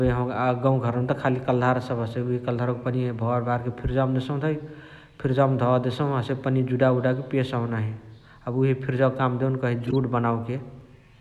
एबे यहाँव गौवा घरवम त खाली कल्धारा सबह हसइ । उहे कलधारावक पनिया भर भारके फिर्जावमा देसहु धइ । फिर्जावमा ध देसहु हसे पनिया जुडा उडाके पियसाहु नाही । एबे उहे फिर्जावाक काम देउनकही जुड बनावके ।